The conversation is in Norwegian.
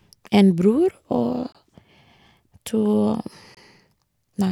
En bror og to nei